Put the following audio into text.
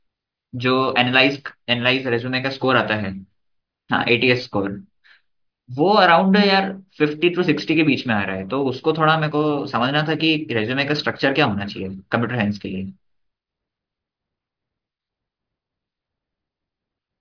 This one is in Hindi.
जो एनालाइज एनालाइज रेज्यूमे का स्कोर आता है हाँ एटीएस स्कोर वो अराउंड यार फिफ्टी टू सिक्सटी के बीच में आ रहा है तो उसको थोड़ा मेरे को समझना था कि रेज्यूमे का स्ट्रक्चर क्या होना चाहिए कंप्यूटर साइंस के लिए